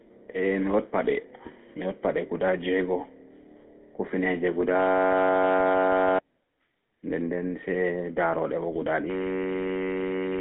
Eeh mi woɗi paɗe guɗa jego hufineje guɗa nɗe nɗen se ɗaroɗe ɓo guɗa ɗiɗi